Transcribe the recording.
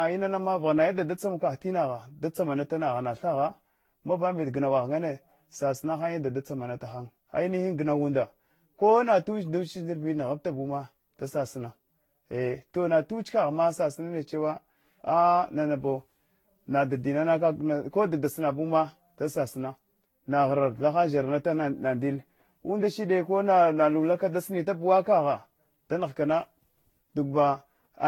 inanama vaghana yadanda da tsomka tinagha da tsamanta vayahan, vaghana thagha, ko vamɓet gnau ngane sasinahanne yaddanda da tsamanantahan, ainihin gnauwa unda kona ta wichin wuch ndrviɗe ma nghanta buma da sasinahan, eto nawache kaghma sasinanehewa, a nana bo na dadina kakna, ko dada sanabu da sasina naghral tha kab da zharanata ndile unda shiɗe kona kona bilaka da sinitabuwa kakgha, da nghkama dabana